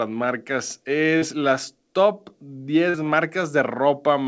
las marcas, es las top 10 marcas de ropa